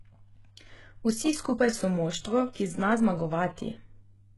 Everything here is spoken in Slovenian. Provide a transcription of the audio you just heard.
Vsi skupaj so moštvo, ki zna zmagovati.